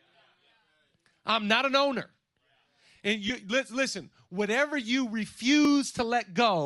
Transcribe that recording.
I'm not an owner. And you listen, whatever you refuse to let go,